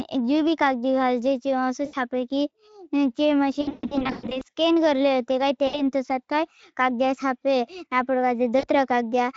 जूबी काक्ड़ी घाल जे, चे। अशो च्छापे, कि चे माशिंग काई तीना। काड़ी स्केंड गरले होते। काई तेरें तो साथ काई काक्ड़िया च्छापे ना। अपनो काड़ी दोतरा काक